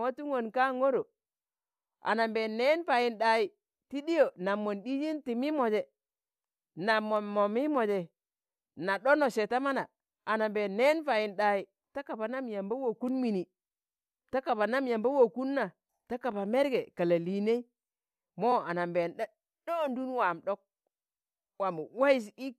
watuṇgọn kaan kọrọ anambẹẹn nẹẹn Payinɗai ti ɗiyo nam mọn ɗijin ti mịmọ jẹ nam mọn- mọ mịmọjẹ na ɗọnọ sẹ ta mana anambẹẹn nẹn Payinɗai, ta kaba nam yamba wokun mini, ta kaba nam yamba wokun na, ta kaba mẹrgẹ ka la'lịịnẹị, mọ anambẹẹn ɗe-ɗe ondun waam ɗọk, waa mọ waịz ịk